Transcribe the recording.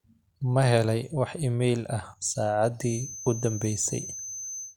ma helay wax iimayl ah saacadii u dambaysay